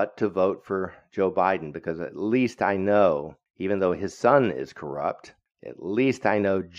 but to vote for Joe Biden because at least I know, even though his son is corrupt, at least I know